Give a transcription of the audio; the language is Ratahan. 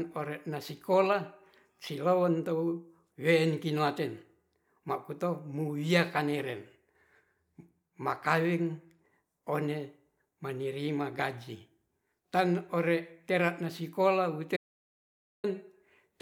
ore nasekolah silawen tou we'en kinaten makuto muwiya kaneren makaweng one mandirima gaji tan ore tera nasekolah win tera